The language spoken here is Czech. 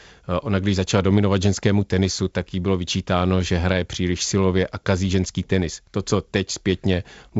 Eh, ona, když začala dominovat ženskému tenisu, tak jí bylo vyčítáno, že hraje příliš silově a kazí ženský tenis. To, co teď zpětně